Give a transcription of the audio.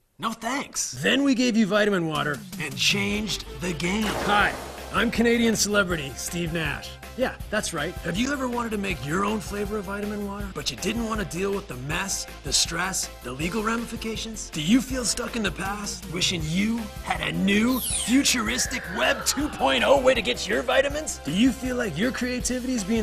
no thanks. Then we gave you vitamin water and changed the game. Hi. I'm Canadian celebrity Steve Nash. Yeah, that's right. Have you ever wanted to make your own flavor of vitamin water, but you didn't want to deal with the mess, the stress, the legal ramifications? Do you feel stuck in the past, wishing you had a new, futuristic Web 2.0 way to get your vitamins? Do you feel like your creativity is being